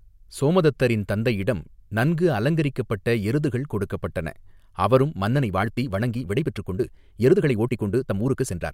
சோமதத்தரின் தந்தையிடம் நன்கு அலங்கரிக்கப்பட்ட எருதுகள் கொடுக்கப்பட்டன அவரும் மன்னனை வாழ்த்தி வணங்கி விடை பெற்றுக் கொண்டு எருதுகளை ஒட்டிக் கொண்டு தம் ஊருக்கு சென்றார்.